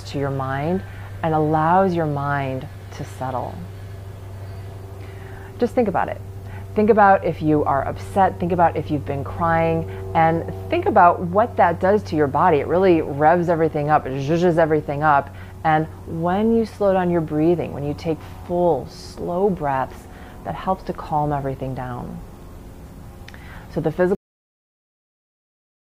to your mind and allows your mind to settle. Just think about it. Think about if you are upset, think about if you've been crying, and think about what that does to your body. It really revs everything up, it zhuzhes everything up. And when you slow down your breathing, when you take full, slow breaths, that helps to calm everything down. So the physical